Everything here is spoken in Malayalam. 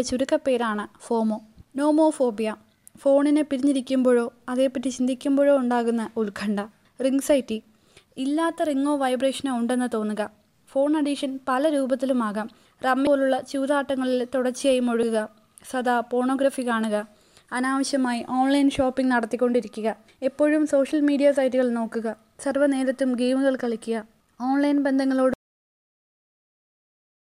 ചുരുക്കപ്പേരാണ് ഫോമോ നോമോഫോബിയ ഫോണിനെ പിരിഞ്ഞിരിക്കുമ്പോഴോ അതേപ്പറ്റി ചിന്തിക്കുമ്പോഴോ ഉണ്ടാകുന്ന ഉത്കണ്ഠ റിങ്സൈറ്റി ഇല്ലാത്ത റിങ്ങോ വൈബ്രേഷനോ ഉണ്ടെന്ന് തോന്നുക ഫോൺ അഡീഷൻ പല രൂപത്തിലുമാകാം റമ്മി പോലുള്ള ചൂതാട്ടങ്ങളിൽ തുടർച്ചയായി മുഴുകുക സദാ പോണോഗ്രഫി കാണുക അനാവശ്യമായി ഓൺലൈൻ ഷോപ്പിംഗ് നടത്തിക്കൊണ്ടിരിക്കുക എപ്പോഴും സോഷ്യൽ മീഡിയ സൈറ്റുകൾ നോക്കുക സർവ്വനേരത്തും ഗെയിമുകൾ കളിക്കുക ഓൺലൈൻ ബന്ധങ്ങളോടും